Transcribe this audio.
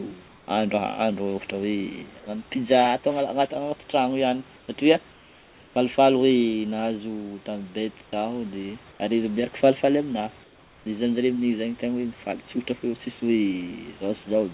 ahandroahandro ohatra hoe agnano pizza atao ana- anaty anaty tragno ihany satria falifaly hoe nahazo tamin'ny BET zaho de ary izy miaraka falifaly aminah. De izy zany zare amin'igny tegna hoe mifaly tsotra fô tsisy hoe zao sy zao